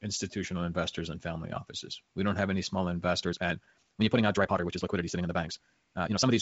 institutional investors and family offices. We don't have any small investors, and when you're putting out dry powder, which is liquidity sitting in the banks, uh, you know some of these